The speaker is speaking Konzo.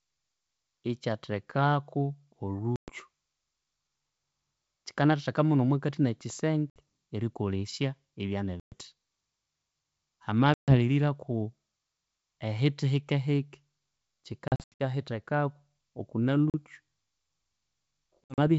ikyathekaku olhukyu. Kyikanathekamu omwakathi nekyisenge erikolesya ibyanebithi. Hamabya ihali erihiraku ehithi hikehike, kyikasa ikyahithekaku okunalhukyu. Hamabya